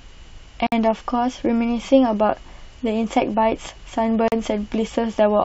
and of course reminiscing about the insect bites sunburn and blisters that were